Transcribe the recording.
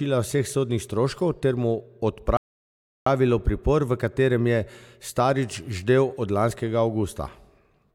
vseh sodnih stroškov ter mu odpravilo pripor, v katerem je Starič ždel od lanskega avgusta.